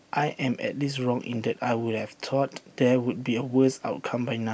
I am at least wrong in that I would have thought there would be A worse outcome by